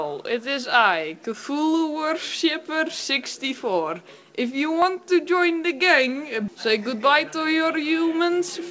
Hello, it is I, Cthulhu Worshipper 64. If you want to join the gang, say goodbye to your humans,